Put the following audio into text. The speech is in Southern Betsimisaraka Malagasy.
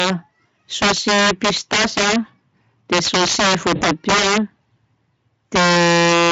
saosy pistasy a, dia saosy voatabia, dia